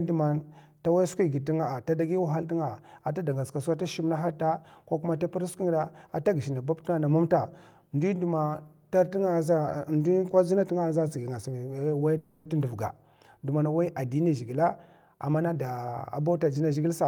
di man tada gi skwi gid tnga, tada gi wahal tnga ata da ngats ka skwi ta shim na hadta ko kuma ta pir skwi ngidè ata gèsh na bab ta mam ta ndu di man tar tnga za, ndi gwazna tnga za ts'gin a waya tndv ga, ndu man wai adini zhègila amana da bauta dzna zhègil sa,